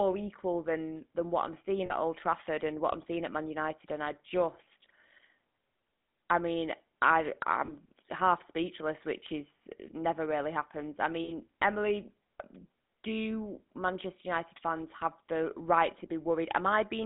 more equal than than what I'm seeing Old Trafford and what I'm seeing at Man United. And I just, I mean, I I'm half speechless, which is never really happens. I mean, Emily, do Manchester United fans have the right to be worried? Am I being